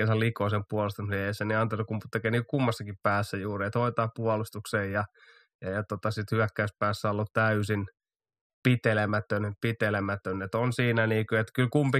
likoon sen puolustamisen edessä, niin Antero Kumpu tekee niin kummassakin päässä juuri, että hoitaa puolustuksen ja, ja, ja tota, sit hyökkäyspäässä on ollut täysin pitelemätön, pitelemätön, että on siinä niin kuin, että kyllä kumpikin